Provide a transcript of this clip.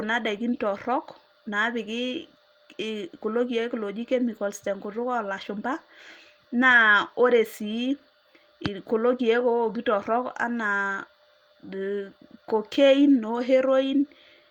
kuna daiki torrok, napiki kulo keek oji chemicals tenkutuk olashumpa, naa ore si kulo keek ooki torrok enaa cocaine no heroine,